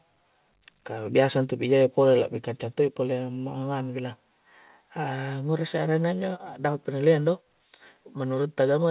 ka biasa intu bijayya pole, lakbi kancang to i pole ma angngaanu bela angura isse arenna injo addahu penilaian do menurutta gammara